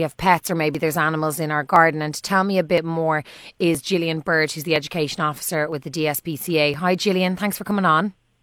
have pets or maybe there's animals in our garden. And to tell me a bit more is Gillian Bird, who's the education officer with the DSPCA. Hi, Gillian. Thanks for coming on.